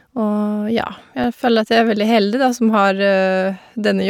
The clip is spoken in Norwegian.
Og, ja, jeg føler at jeg er veldig heldig, da, som har denne